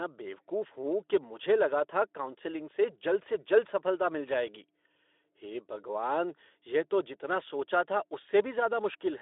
बेवकूफ़ हूँ कि मुझे लगा था काउंसलिंग से जल्द से जल्द सफ़लता मिल जाएगी। हे भगवान! यह तो जितना सोचा था उससे भी ज़्यादा मुश्किल